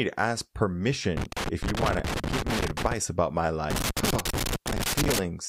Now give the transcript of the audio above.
to ask permission if you want to give me advice about my life. Huh, my feelings,